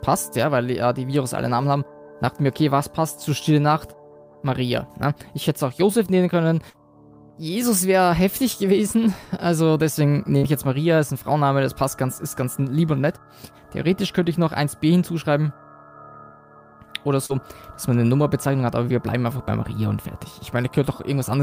passt, ja, weil ja die Virus alle Namen haben. Dachte mir, okay, was passt zu Stille Nacht? Maria. Ne? Ich hätte es auch Josef nennen können. Jesus wäre heftig gewesen. Also deswegen nehme ich jetzt Maria, ist ein Frauenname, das passt ganz, ist ganz lieb und nett. Theoretisch könnte ich noch 1b hinzuschreiben oder so, dass man eine Nummerbezeichnung hat, aber wir bleiben einfach bei Maria und fertig. Ich meine, ihr könnt doch irgendwas anderes